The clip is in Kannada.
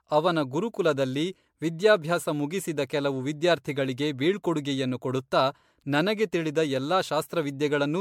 ಅವನ ಗುರುಕುಲದಲ್ಲಿ ವಿದ್ಯಾಭ್ಯಾಸ ಮುಗಿಸಿದ ಕೆಲವು ವಿದ್ಯಾರ್ಥಿಗಳಿಗೆ ಬೀಳ್ಕೊಡುಗೆಯನ್ನು ಕೊಡುತ್ತಾ ನನಗೆ ತಿಳಿದ ಎಲ್ಲ ಶಾಸ್ತ್ರವಿದ್ಯೆಗಳನ್ನೂ